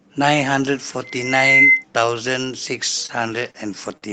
nine hundred forty nine thousand six hundred and forty